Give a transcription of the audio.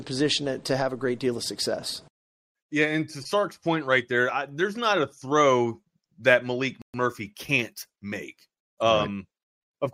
position to have a great deal of success. Yeah, and to Sark's point right there, I, there's not a throw that Maalik Murphy can't make. Um, of